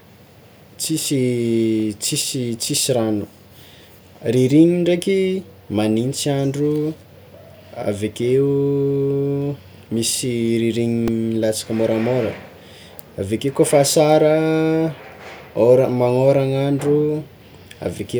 tsisy tsisy tsisy rano, ririgniny ndraiky magnintsy andro avekeo misy rirignigny milatsaka môramôra, avekeo kôfa asara ôran- magnôragn'andro aveke